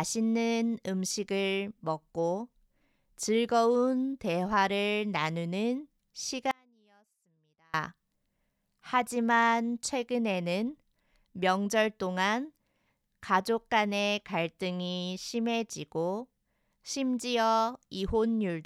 맛있는 음식을 먹고 즐거운 대화를 나누는 시간이었습니다. 하지만 최근에는 명절 동안 가족 간의 갈등이 심해지고 심지어 이혼율도